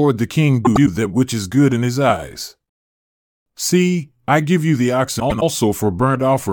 lord the king do that which is good in his eyes. See, I give you the oxen also for burnt